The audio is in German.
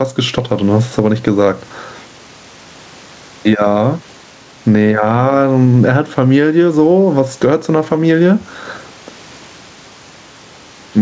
fast gestottert und hast es aber nicht gesagt. Ja, nee, ja, ähm, er hat Familie so. Was gehört zu einer Familie?